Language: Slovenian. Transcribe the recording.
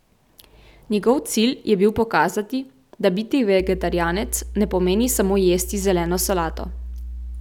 Njegov cilj je bil pokazati, da biti vegetarijanec ne pomeni samo jesti zeleno solato.